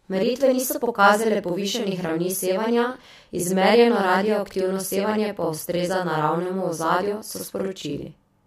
Meritve niso pokazale povišanih ravni sevanja, izmerjeno radioaktivno sevanje pa ustreza naravnemu ozadju, so sporočili.